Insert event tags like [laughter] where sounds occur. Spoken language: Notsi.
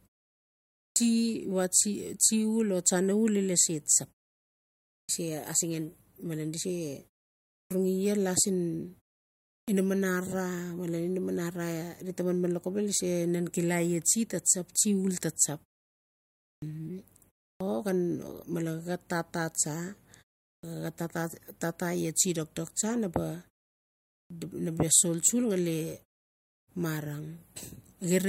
tsi iwa tsi-tsi uul o tsana uul ila se tsap di se asingan malen di se turungi ia la sin inaman arara ngali inaman arara di ta manman lokobel di se nan cilala aia tsi ta se tsap tsi uul ta tsap [hesitation] xan male xa xa tata tsa xa tata ais tsi dokdok tsa naba ngali marang